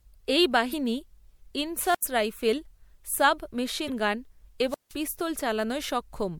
এই বাহিনী INSAS rifle, sub machine gun এবংপিস্তল চালানোয় সক্ষম